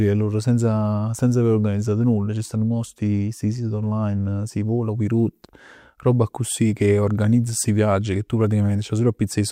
ij e allora senza senza organizzà nulla ci stann mo sti siti online, roba accussì 'e chi organizza 'e viaggi. Che tu praticamente c'ha sul appizzà 'e